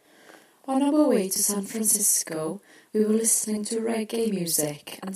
On our way to San Francisco, we were listening to reggae music and